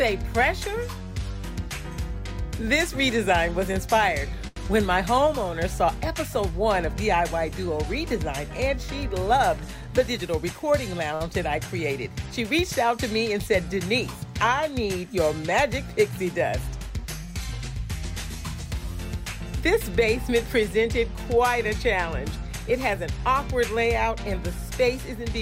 say pressure? This redesign was inspired when my homeowner saw episode one of DIY Duo Redesign and she loved the digital recording lounge that I created. She reached out to me and said, Denise, I need your magic pixie dust. This basement presented quite a challenge. It has an awkward layout and the space isn't